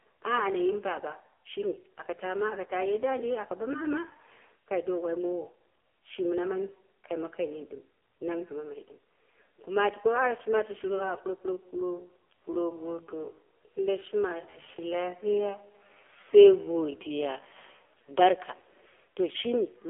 a ana yim baba shimi aka hama aka dangje aka ba mama kai do mowo mina mani kaima kai nini ɗɨm namina mamai ɗɨm, ku matiku ah, shi matishi ru? Ka puropuro puro kɨm dumbo ka lafiya barka sai godiya barka. To shine